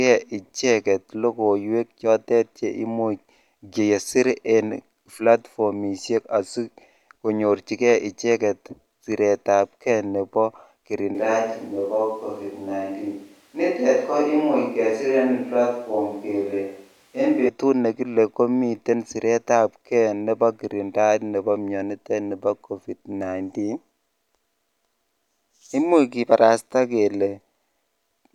imuch konyorchigeii ichegei sireet ap kee nepo kirindaap miandaap covid 19 imuuch kiparastaa kelee